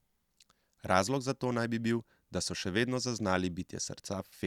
Razlog za to naj bil, da so še vedno zaznali bitje srca